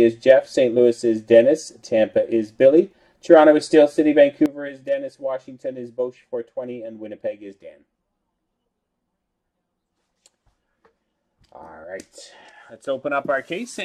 is Jeff, St. Louis is Dennis, Tampa is Billy. Toronto is Steel City, Vancouver is Dennis, Washington is Bosch 420, and Winnipeg is Dan. All right, let's open up our case